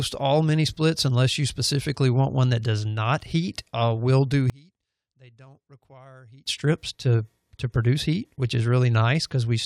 all mini splits, unless you specifically want one that does not heat, uh, will do heat. They don't require heat strips to to produce heat, which is really nice because we